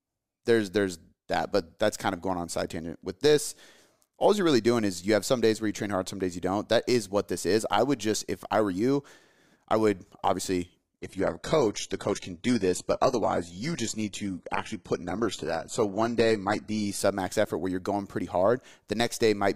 there's there's that, but that's kind of going on side tangent with this. All you're really doing is you have some days where you train hard, some days you don't. That is what this is. I would just, if I were you, I would obviously, if you have a coach, the coach can do this, but otherwise, you just need to actually put numbers to that. So one day might be submax effort where you're going pretty hard. The next day might